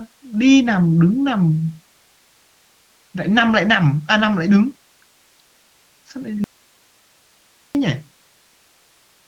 đi nằm đứng nằm lại nằm lại nằm à nằm lại đứng sao lại nhỉ